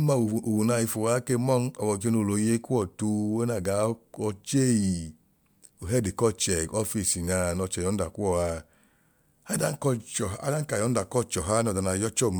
ma ovu owu nai fua ake mọọn ọwọicho noo loyeyi kuwọ tuu ẹẹnaa gaa ochei head k'ọchẹ office nyaa n'ọchẹ y'under kuwọ aa adan k'ọchọ adan ka y'under k'ọchọha nọọda nai yọchọma